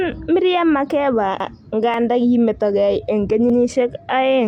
Miriam Makeba nganda kimetokei eng kenyishek oeng